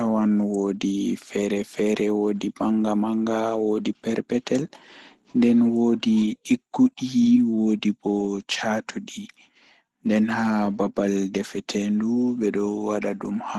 kannjum woni Ko ɓeɓe woni ngam miɗo njogii baddaande fow, ɗum woni tawaareeji ngal. Nde mi ɓuri wonugol anndude e makko, ɓuri ndiyam kala no waawataa. Ko tigi mi haɗi fiya